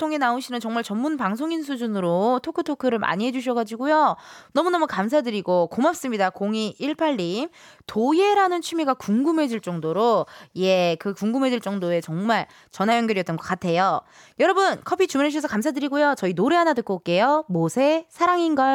나오시는 정말 전문 방송인 수준으로 토크토크를 많이 해주셔가지고요. 너무너무 감사드리고 고맙습니다. 0218님. 도예라는 취미가 궁금해질 정도로, 예, 그 궁금해질 정도의 정말 전화 연결이었던 것 같아요. 여러분, 커피 주문해주셔서 감사드리고요. 저희 노래 하나 듣고 올게요. 모세, 사랑인걸.